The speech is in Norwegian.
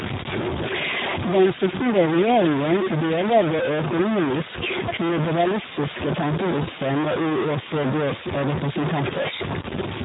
Den sittende regjeringen deler det økonomisk liberalistiske tankegodset med OECDs representanter.